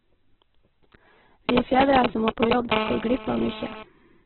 Vi fedrar som må på jobb går glipp av mykje.